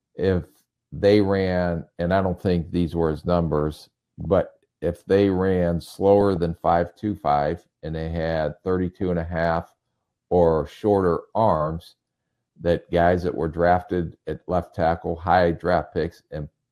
if they ran, and I don't think these were his numbers, but if they ran slower than 525 and they had 32 and a half or shorter arms, that guys that were drafted at left tackle, high draft picks, and